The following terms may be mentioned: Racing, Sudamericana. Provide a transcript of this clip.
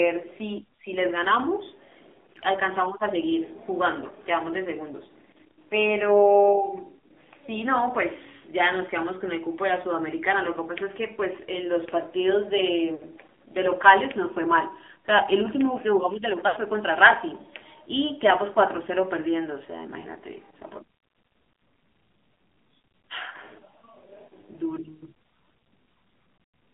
ver si, si les ganamos, alcanzamos a seguir jugando, quedamos de segundos. Pero si no, pues ya nos quedamos con el cupo de la Sudamericana. Lo que pasa es que pues en los partidos de, de locales nos fue mal. O sea, el último que jugamos de local fue contra Racing y quedamos cuatro cero perdiendo. O sea, imagínate, o sea, por- duro.